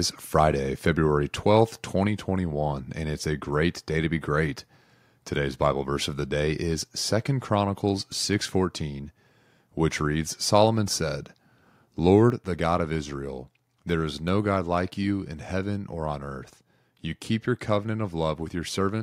Friday, February 12th, 2021, and it's a great day to be great. Today's Bible verse of the day is Second Chronicles 6:14, which reads, Solomon said, "Lord, the God of Israel, there is no God like you in heaven or on earth. You keep your covenant of love with your servants